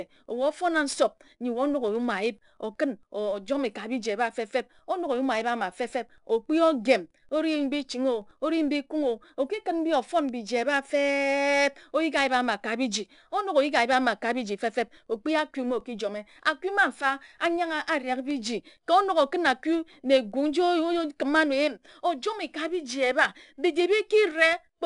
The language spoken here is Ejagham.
wae ofon non nsop nyi wae onok oyuma ayip okin ojome ka biji eba feb-feb onok oyumi ayip ama feb-feb okpia ojen oribichun o oribikung o okikun mbi ofon biji eba feb oyika ayip ama kabiji anok oyiki ayip ama kabiji feb-feb okpia aku ma oki jomo aku ma mfa anyanga arek biji onok okun aku ne agu nji okima anor yin ojom ka biji eba biji eba ekire